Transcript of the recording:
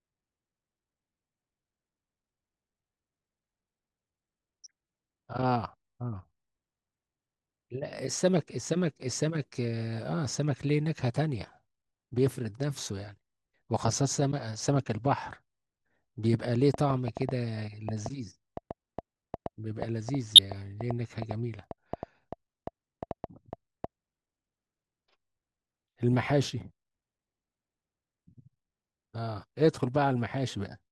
اه اه لا السمك السمك السمك اه آه، السمك ليه نكهة تانية بيفرد نفسه يعني وخاصة سمك سمك البحر بيبقى ليه طعم كده لذيذ بيبقى لذيذ يعني ليه نكهة جميلة المحاشي اه ادخل بقى على المحاشي بقى